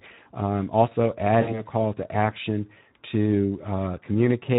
Um, also, adding call to action to uh, communicate